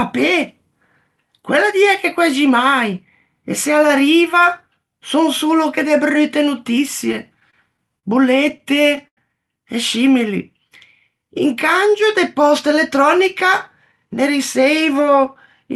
papê? Quella diæ che quæxi mai, e se a l'arriva, son solo che de brutte notiçie, bollette e scimili. Incangio de pòsta elettrònica ne riçeivo